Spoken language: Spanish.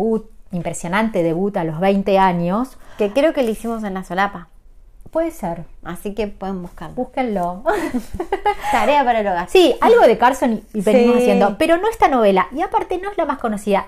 debut, impresionante debut a los 20 años. Que creo que le hicimos en la solapa. Puede ser. Así que pueden buscarlo. Búsquenlo. Tarea para el Sí, algo de Carson y venimos haciendo, pero no esta novela. Y aparte no es la más conocida.